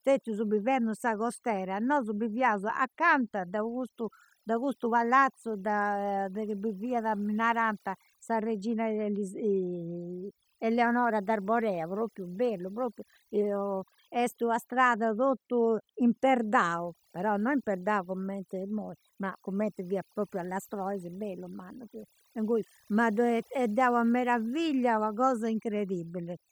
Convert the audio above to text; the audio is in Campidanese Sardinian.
stetius bivendi in sa costera, nosu biviaus de custu de custu palazu de su de chi biviat narant sa regina eleonora d'arborea, propriu bellu, propriu est una strada totu imperdau, però non imperdau cumenti imui, ma cumenti fiat propriu a lastronis, bellu, mannu, inguni ma ddoi est de una meravillia, una cosa incredibili